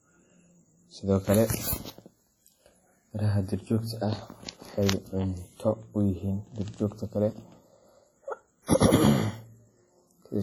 Sidoo kale, miraha duurjoogta ah waxay cunto u yihiin duurjoogta kale sida